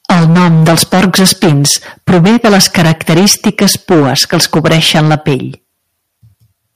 El nom dels porcs espins prové de les característiques pues que els cobreixen la pell.